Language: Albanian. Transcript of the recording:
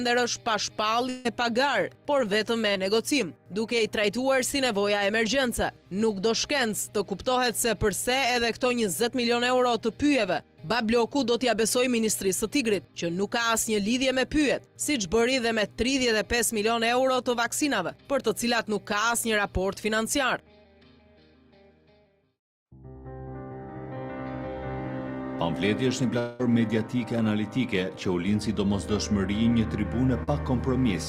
tenderësh pa shpallje e pagar, por vetëm me negocim, duke i trajtuar si nevoja emergjencë. Nuk do shkencë të kuptohet se përse edhe këto 20 milion euro të pyjeve Ba bloku do t'ja besoj Ministrisë të Tigrit, që nuk ka as një lidhje me pyet, si që bëri dhe me 35 milion euro të vaksinave, për të cilat nuk ka as një raport financiar. Pamfleti është një platformë mediatike analitike që u linë si do mos dëshmëri një tribune pa kompromis,